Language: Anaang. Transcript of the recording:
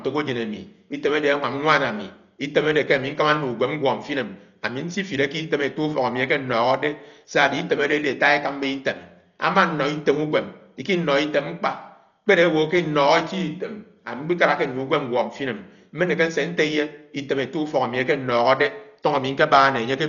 ntõk ajen ami, item adẽ ánwám nwán ami, item adé ke ami ñkáma nlu unwem̃ ñguọ mfiné. Ámí nsifiléké itém ette úfok ami ake amóhóde, item ade ade ata ekáruba item. Ama ñño itém uñwém ikinọ́họ́ ìtém mkpa kpẽdẽikinọhọ eti item añkpikáláké nu unwém nguo mfén. Mme ñehé ñsé ñteyè item ette ufọk ami ke